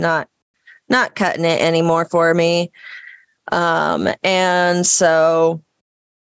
not not cutting it anymore for me. Um and so